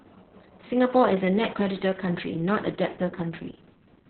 Singapore is a net creditor country not a debtor country